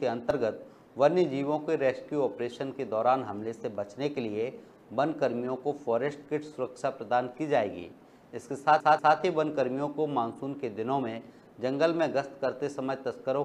अंतर्गत वन्य जीवों के रेस्क्यू ऑपरेशन के दौरान हमले से बचने के लिए वन कर्मियों को फॉरेस्ट किट सुरक्षा प्रदान की जाएगी इसके साथ ही वन कर्मियों को मानसून के दिनों में जंगल में गश्त करते समय तस्करों